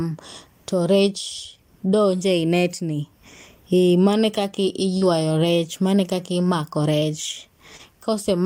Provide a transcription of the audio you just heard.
to rech donjo ei net ni. Ee mano e kaka iywayo rech. Mano e kaka imako rech. Kosemakgi